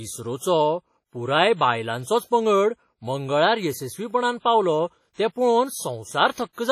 इस्रोचो पुराय बायलांचोच पंगड मंगळार येसस्वीपणान पावलो तें पळोवन संवसार थक्क